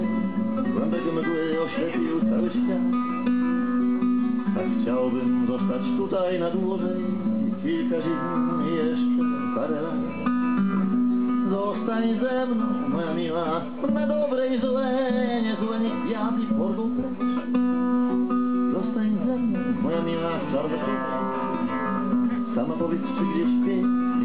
Głębek mgły oślepił cały świat Tak chciałbym zostać tutaj na dłużej Kilka zim i jeszcze parę lat Zostań ze mną, moja miła Na dobre i złe, niezłe, niech wiatr i precz bardzo piękna. Sama powiedz, czy gdzieś pięknie